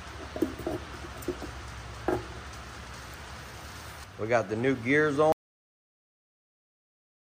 got the new gears on,